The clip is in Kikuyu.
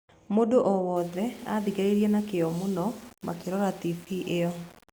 Mũndũ o wothe aathikĩrĩirie na kĩyo mũno makĩrora tv ĩyo.